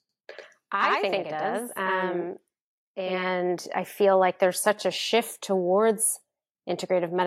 i think it does um, and i feel like there's such a shift towards integrative